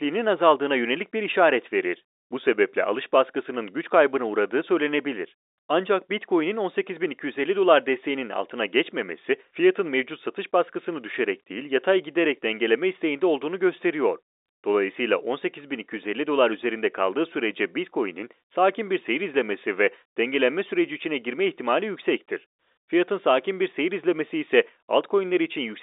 azaldığına yönelik bir işaret verir. Bu sebeple alış baskısının güç kaybına uğradığı söylenebilir. Ancak Bitcoin'in 18.250 dolar desteğinin altına geçmemesi fiyatın mevcut satış baskısını düşerek değil yatay giderek dengeleme isteğinde olduğunu gösteriyor. Dolayısıyla 18.250 dolar üzerinde kaldığı sürece Bitcoin'in sakin bir seyir izlemesi ve dengelenme süreci içine girme ihtimali yüksektir. Fiyatın sakin bir seyir izlemesi ise altcoin'ler için yükseliş